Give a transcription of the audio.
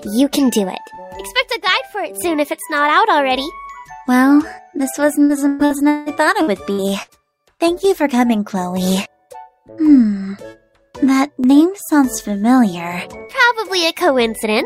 you can do it. Expect a guide for it soon if it's not out already. Well, this wasn't as unpleasant as I thought it would be. Thank you for coming, Chloe. Hmm, that name sounds familiar. Probably a coincidence,